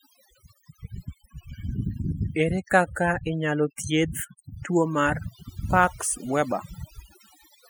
Ere kaka inyalo thiedh tuo mar Parkes Weber?